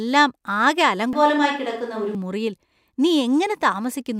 എല്ലാം ആകെ അലങ്കോലമായി കിടക്കുന്ന ഒരു മുറിയിൽ നീ എങ്ങനെ താമസിക്കുന്നു?